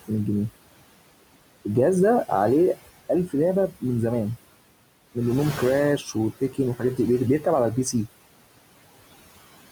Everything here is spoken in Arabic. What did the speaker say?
600 جنيه الجهاز ده عليه 1000 لعبه من زمان من ضمنهم كراش وتيكن وحاجات دي بيت- بيركب على البي سي